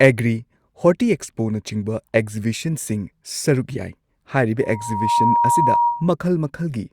agri horti ꯑꯦꯛꯁꯄꯣꯅꯆꯤꯡꯕ ꯑꯦꯛꯖꯤꯕꯤꯁꯟꯁꯤꯡ ꯁꯔꯨꯛ ꯌꯥꯏ ꯍꯥꯏꯔꯤꯕ ꯑꯦꯛꯖꯤꯕꯤꯁꯟ ꯑꯁꯤꯗ ꯃꯈꯜ ꯃꯈꯜꯒꯤ